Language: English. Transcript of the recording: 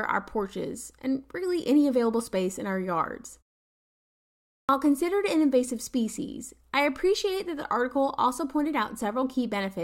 our porches and really any available space in our yards. While considered an invasive species, I appreciate that the article also pointed out several key benefits,